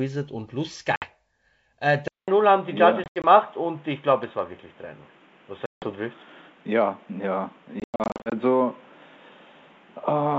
Wizard und Luz Sky. Äh, 3-0 haben die Judges ja. gemacht und ich glaube, es war wirklich 3-0. Was sagst Drift? Ja, ja, ja, also äh,